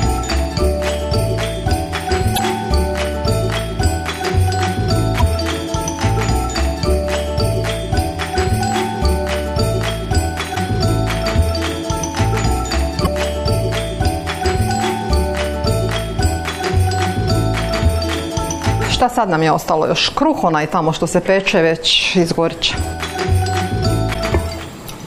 Šta sad nam je ostalo još? Kruh onaj tamo što se peče već izgorit će.